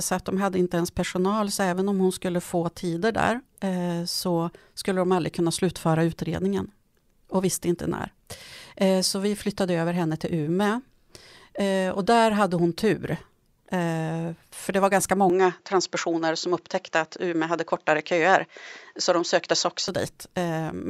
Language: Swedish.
sig att de hade inte ens personal så även om hon skulle få tider där eh, så skulle de aldrig kunna slutföra utredningen och visste inte när. Eh, så vi flyttade över henne till Umeå och där hade hon tur Eh, för det var ganska många transpersoner som upptäckte att Umeå hade kortare köer. Så de söktes också dit. Eh,